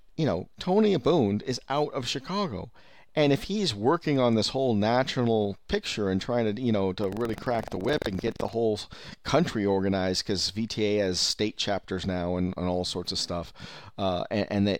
you know, Tony Boone is out of Chicago, and if he's working on this whole national picture and trying to, you know, to really crack the whip and get the whole country organized, because VTA has state chapters now and, and all sorts of stuff, uh, and, and they